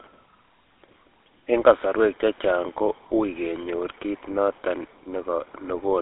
en kasarwek chechang koo ui kenyor kit noton nekonu